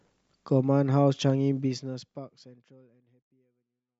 Command House Changi Business Park Central and Happy Avenue